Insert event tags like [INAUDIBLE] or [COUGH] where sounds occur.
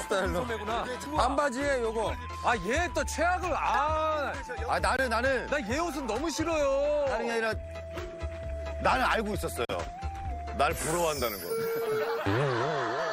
스타일로. 반바지에 요거. 아, 얘 또 최악을, 아. 아, 나는, 나는. 나얘 옷은 너무 싫어요. 다른 게 아니라, 나는 알고 있었어요. 날 부러워한다는 거. [LAUGHS]